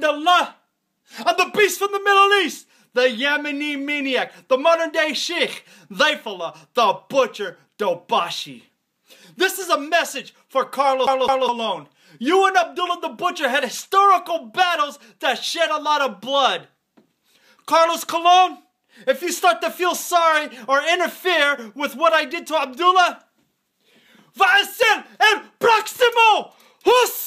Hamdallah. And the beast from the Middle East, the Yemeni maniac, the modern day sheikh, Diafullah, the butcher Dobashi. This is a message for Carlos Colon. You and Abdullah the Butcher had historical battles that shed a lot of blood. Carlos Colon, if you start to feel sorry or interfere with what I did to Abdullah, va a ser el próximo Hus!